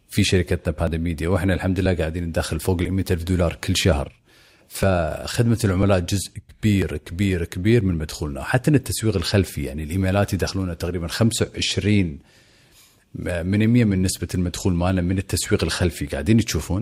في شركتنا باندا ميديا واحنا الحمد لله قاعدين ندخل فوق ال 100000 دولار كل شهر فخدمه العملاء جزء كبير كبير كبير من مدخولنا حتى التسويق الخلفي يعني الايميلات يدخلونا تقريبا 25 من 100 من نسبه المدخول مالنا من التسويق الخلفي قاعدين تشوفون